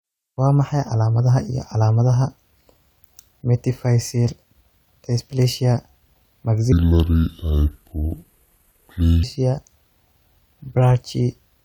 Waa maxay calaamadaha iyo calaamadaha Metaphyseal dysplasia maxillary hypoplasia brachydactyly?